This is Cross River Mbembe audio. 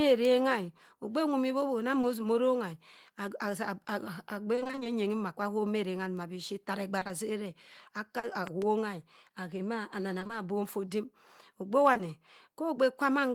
meh erengha e. ogbe nwo mi iwo-wona mo osima orongha e. Ada gbenaghe ayeng-nyengi tara egbe ha sera. e aka kwongha a. anana ma ibom ffa odim ogbe wani. ho ogbe kwa man n